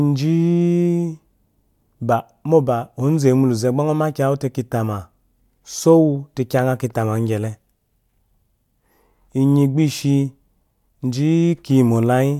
ji ba mobe ozu eyi mulaze gba ngo ma kiye wute kitama sowu te kiyanga kitame kigyele inyi gba ishi ji kiyimo layi